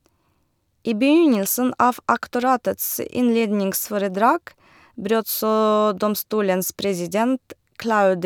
I begynnelsen av aktoratets innledningsforedrag brøt så domstolens president Claude